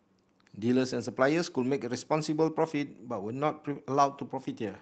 dealers and suppliers could make a reasonable profit but were not to allowed to profiteer